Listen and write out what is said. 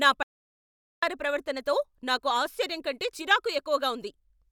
నా చౌకబారు ప్రవర్తనతో నాకు ఆశ్చర్యం కంటే చిరాకు ఎక్కువగా ఉంది.